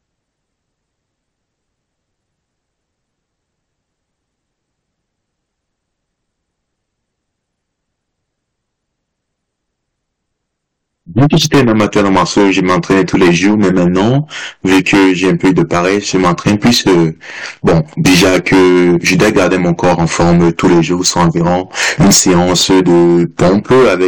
Vu que j'étais un amateur de martiaux, je m'entraînais tous les jours, mais maintenant, vu que j'ai un peu de paresse, je m'entraîne plus. euh, bon, déjà que je dois garder mon corps en forme tous les jours, c'est environ une séance de pompe avec